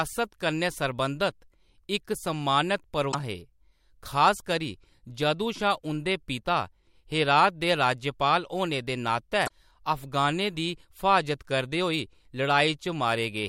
सियासत कन्नै सरबंधत इक सम्मानत परोआर हे, खासकरी जदूं शा उंʼदे पिता हेरात दे राज्यपाल होने दे नातै अफगानें दी फ्हाजत करदे होई लड़ाई च मारे गे